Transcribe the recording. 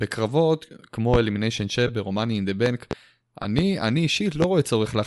בקרבות, כמו אלימיניישן שב ברומני אין דה בנק, אני, אישית לא רואה צורך